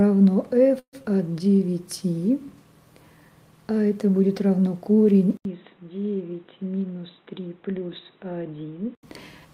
равно f от 9 а это будет равно корень из 9 минус 3 плюс 1.